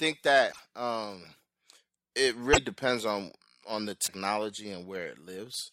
think that um, it really depends on on the technology and where it lives.